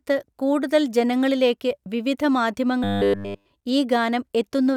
കൂടുതൽ ജനങ്ങളിലേക്ക് വിവിധ മാധ്യമങ്ങളിലൂടെ ഈ ഗാനം എത്തുന്നുമെന്ന്